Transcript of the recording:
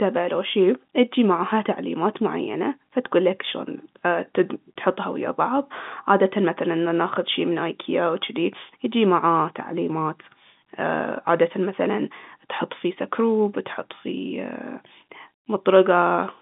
مكتبة لو شي اتجي معاها تعليمات معينة تقول ليك شلون تحطها ويا بعض عادةً مثلاً ناخذ شي من إيكيا وجدي تجي معاه تعليمات عادةً مثلاً تحط فيه سكروب وتحط فيه مطرقة